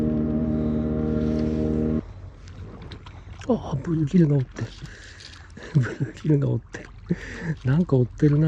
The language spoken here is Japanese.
ああ、ブルーギルがおって。ブルーギルがおって。なんか追ってるな